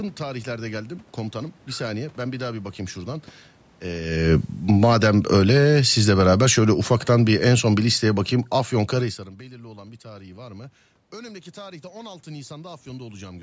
tarihlerde geldim komutanım. Bir saniye ben bir daha bir bakayım şuradan. Ee, madem öyle sizle beraber şöyle ufaktan bir en son bir listeye bakayım. Afyon Karahisar'ın belirli olan bir tarihi var mı? Önümdeki tarihte 16 Nisan'da Afyon'da olacağım